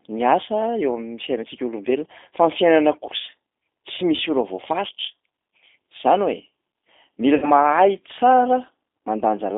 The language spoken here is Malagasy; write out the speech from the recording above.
miasa eo amin'ny fiainantsika olombelona fa ny fiainana kosa tsy misy ora voafaritra, izany hoe mila mahay tsara mandanjalanja